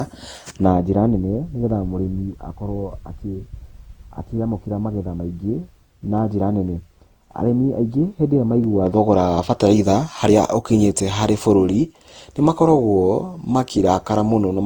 na njĩra nene mũno, nĩgetha mũrĩmi akorwo akĩamũkĩra magetha maingĩ na njĩra nene.Arĩmi aingĩ hĩndĩ ĩrĩa maigua thogora wa batataitha harĩa ũkinyite harĩ bũrũri, nĩmakoragwo makĩrakara muno, na